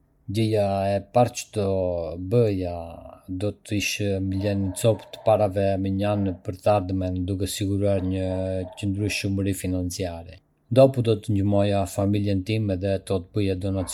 gjëja e parë që do të bëja do të ishte me lënë një cop të parave mënjanë për të ardhmen, duke siguruar një qëndrueshmëri financiare. Dopu, do të ndihmoja familjen time edhe do të bëja donacione